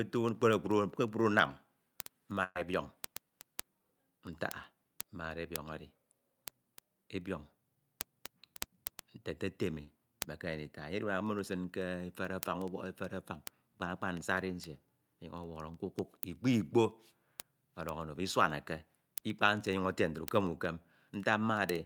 k'otu kpukpru unam, mma ebiọñ, ntak ah mmade ebiọñ edi, ebiọñ nte etetem e, mekeme ndita, enye edi unam emi edide umen usin ke efire afañ ubọk efere afañ kpan kpan nsari nsie ọwọrọ nkukuk ikpo ọdọñọ ono fin isuanake, ikpa nsie ọnyuñ etie ntro ukem ukem, ntak mmade e,